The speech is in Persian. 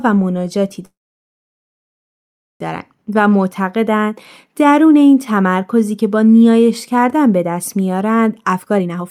و مناجاتی دارند و معتقدند درون این تمرکزی که با نیایش کردن به دست میارند افکاری نهفته.